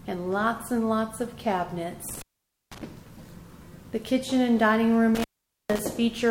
and lots and lots of cabinets. The kitchen and dining room does feature